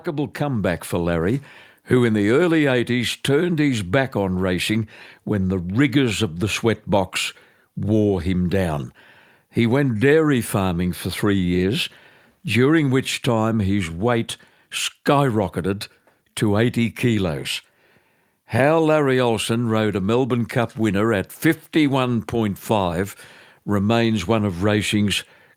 comeback for Larry, who in the early 80s turned his back on racing when the rigours of the sweatbox wore him down. He went dairy farming for three years, during which time his weight skyrocketed to 80 kilos how Larry Olsen rode a Melbourne Cup winner at 51.5 remains one of racing's